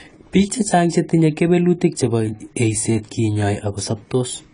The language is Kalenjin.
Piik che chang' che tinye kewelutik chebo �eiset kinyai akosaptos.